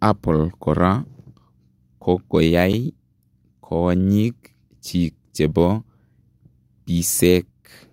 Apple koraa kokoyai koonyiik chik chebo biseek.